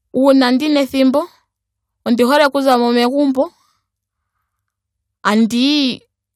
Uuna ndina ethimbo ondi hole oku zamo megumbo. tandiyi